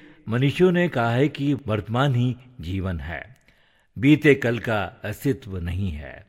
मनुष्यों ने कहा है कि वर्तमान ही जीवन है बीते कल का अस्तित्व नहीं है